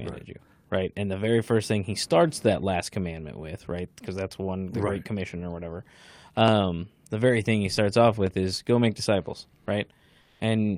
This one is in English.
right. you." Right, and the very first thing he starts that last commandment with, right, because that's one the right. Great Commission or whatever. Um, the very thing he starts off with is go make disciples, right? And